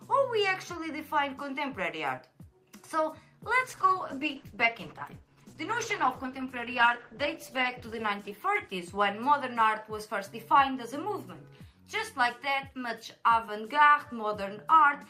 how we actually define contemporary art? So let's go a bit back in time. The notion of contemporary art dates back to the 1930s when modern art was first defined as a movement. Just like that, much avant-garde modern art